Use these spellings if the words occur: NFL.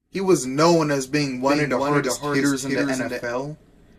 He was known as being one of the hardest hitters in the NFL.